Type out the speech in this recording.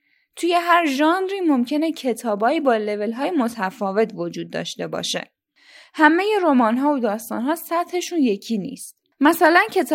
توی هر ژانری ممکنه کتابایی با لیول های متفاوت وجود داشته باشه. همه رمان ها و داستان ها سطحشون یکی نیست. مثلا